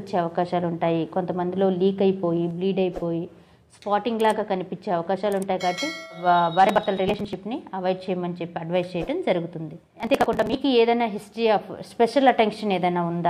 వచ్చే అవకాశాలు ఉంటాయి కొంతమందిలో లీక్ అయిపోయి బ్లీడ్ అయిపోయి స్పాటింగ్ లాగా కనిపించే అవకాశాలు ఉంటాయి కాబట్టి భార్య భర్తల రిలేషన్షిప్ని అవాయిడ్ చేయమని చెప్పి అడ్వైస్ చేయడం జరుగుతుంది అంతేకాకుండా మీకు ఏదైనా హిస్టరీ ఆఫ్ స్పెషల్ అటెన్షన్ ఏదైనా ఉందా